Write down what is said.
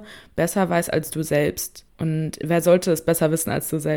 besser weiß als du selbst. Und wer sollte es besser wissen als du